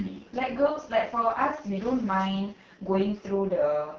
like girls like for us we don't mind going through the